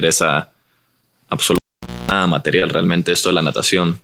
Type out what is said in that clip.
interesa absolutamente nada material realmente esto de la natación,